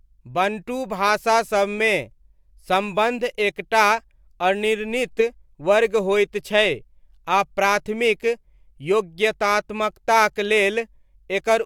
Bantu भाषासबमे, सम्बन्ध एक टा अनिर्णित वर्ग होइत छै आ प्राथमिक योग्यतात्मकताक लेल एकर